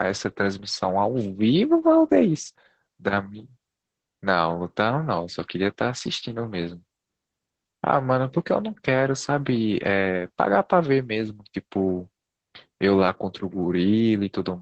essa transmissão ao vivo, Valdez. Da mi... Não, lutando não, eu só queria estar assistindo mesmo. Ah, mano, porque eu não quero, sabe, é, pagar pra ver mesmo, tipo, eu lá contra o gorila e tudo